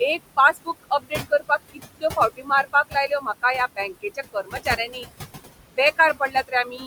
एक passbook update करपाक कितल्यो फावटी मारपाक लायल्यो म्हाका ह्या बॅंकेच्या कर्मचाऱ्यांनी. बेकार पडल्यात रे आमी!